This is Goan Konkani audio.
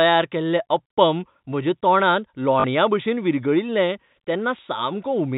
तयार केल्लें अप्पम म्हज्या तोंडांत लोण्याभशेन विरघळील्लें तेन्ना सामको